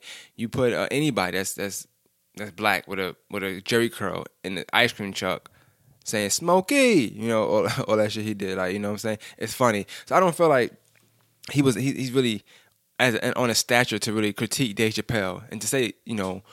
You put uh, anybody that's that's that's black with a with a Jheri curl in the ice cream truck saying Smokey, you know, all, all that shit he did. Like you know what I'm saying? It's funny. So I don't feel like he was he, he's really as on a stature to really critique Dave Chappelle and to say you know